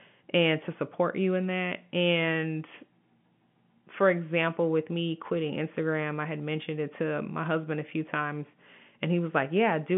and to support you in that and for example, with me quitting Instagram, I had mentioned it to my husband a few times, and he was like, Yeah, do